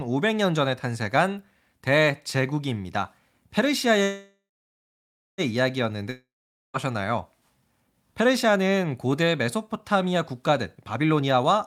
2500년 전에 탄생한 대제국입니다. 페르시아의 이야기였는데요. 어떠셨나요? 페르시아는 고대 메소포타미아 국가들 바빌로니아와